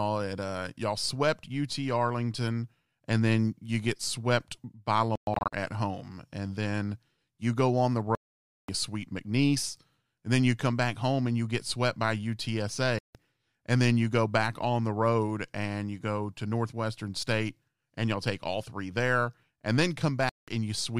Y'all at uh, y'all swept UT Arlington, and then you get swept by Lamar at home, and then you go on the road you sweep McNeese, and then you come back home and you get swept by UTSA, and then you go back on the road and you go to Northwestern State and y'all take all three there and then come back and you sweep